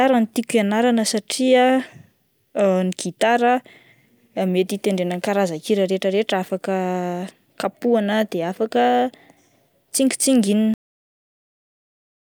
no tiako ianarana satria ny gitara mety itendrena ny karazan-kira retraretra, afaka kapohina de afaka tsingitsinginina